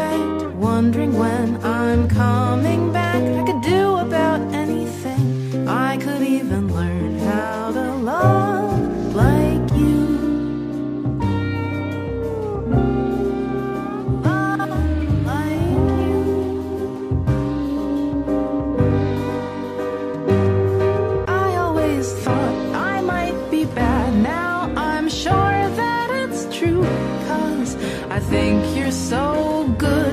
act, wondering when I'm calm. true cause I think you're so good